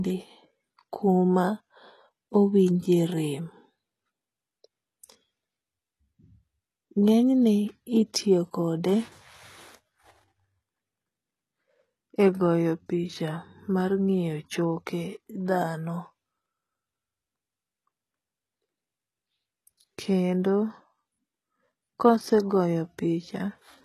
kuma owinje rem. Ng'enyne itiyo kode e goyo picha mar ng'iyo choke dhano kendo kosegoyo picha